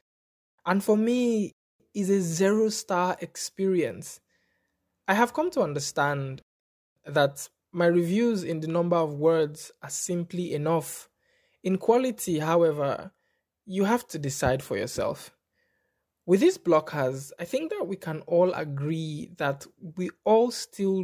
And for me, is a zero star experience. I have come to understand that my reviews in the number of words are simply enough. In quality, however, you have to decide for yourself. With these blockers, I think that we can all agree that we all still